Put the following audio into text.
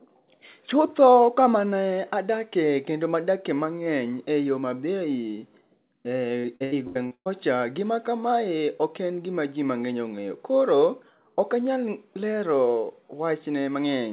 Chutho kamane adake kendo ma adake mangeny ei Homabay ei gweng kocha, gia kamae oken gima jii mangeny ongeo koro ok anyal lero wachne mangeny